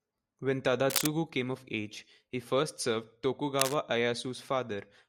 When Tadatsugu came of age, he first served Tokugawa Ieyasu's father,